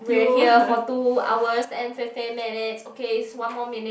we're here for two hours and fifteen minutes okay it's one more minute